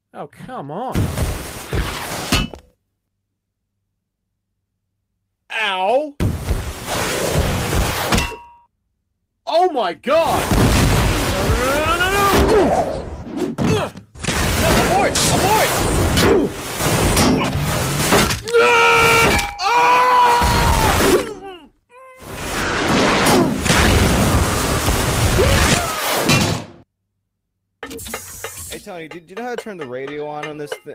Oh, come on. Ow. Oh my god. No, no, no, no. Abort! Abort! Hey, Tony, do, you know how to turn the radio on on this thing?